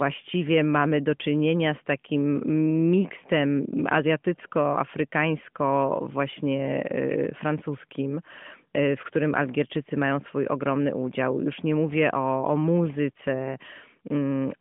właściwie mamy do czynienia z takim mikstem azjatycko-afrykańsko-właśnie francuskim. Y, w którym Algierczycy mają swój ogromny udział. Już nie mówię o, o muzyce, mm,